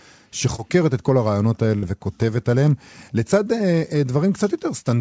שחוקרת את כל הרעיונות האלה וכותבת עליהם, לצד אה, אה, דברים קצת יותר